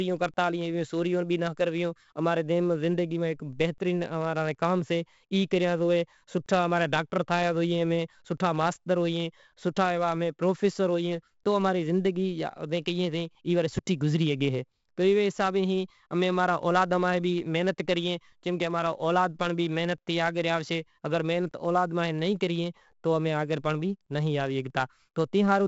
کرتا ہالو۔ جے زندگی ماں بہترین کام سے ای کریا ہالو، سوٹھا ڈاکٹر تھائیں سوٹھا ماستر ہوئیں۔ سوٹھا ایوا پروفیسر ہوئیں تو اماں نی زندگی سوٹھی گزری شگے تو ایوا حساب ماں امیں امارا اولاد میں محنت کریں تو امارا اولاد بھی محنتی تھائیں۔ تو اولاد